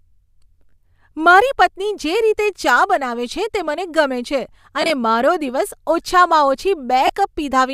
મારી પત્ની જે રીતે ચા બનાવે છે તે મને ગમે છે અને મારો દિવસ ઓછામાં ઓછી બે કપ પીધા